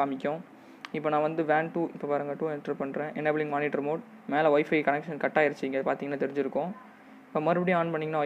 காமிக்கும் இப்போ நான் வந்து வேன் டூ இப்போ பாருங்கள் டூ என்டர் பண்ணுறேன் எனபிளிங் மானிட்டர் மோட் மேலே ஒய்ஃபை கனெக்ஷன் கட் ஆயிடுச்சு இங்கே பார்த்தீங்கன்னா தெரிஞ்சிருக்கும் இப்போ மறுபடியும் ஆன் பண்ணிங்கன்னா